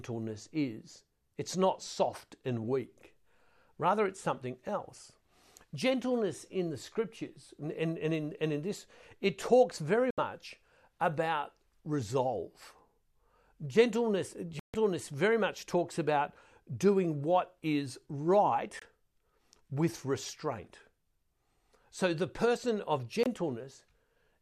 gentleness is. It's not soft and weak. Rather, it's something else. Gentleness in the scriptures and, and, and, in, and in this, it talks very much about resolve. Gentleness, gentleness very much talks about doing what is right with restraint. So the person of gentleness